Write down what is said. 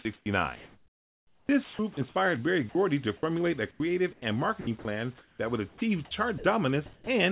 1969. This group inspired Berry Gordy to formulate a creative and marketing plan that would achieve chart dominance and